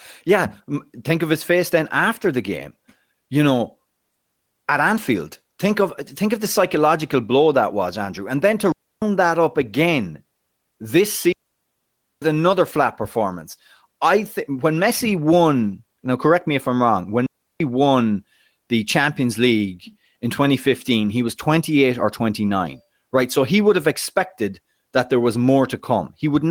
yeah. Think of his face then after the game. You know, at Anfield. Think of think of the psychological blow that was, Andrew, and then to round that up again this another flat performance. I think when Messi won now correct me if I'm wrong, when won the Champions League in 2015, he was 28 or 29, right? So he would have expected that there was more to come. He would